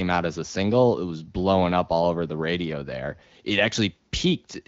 out as a single. It was blowing up all over the radio there it actually peaked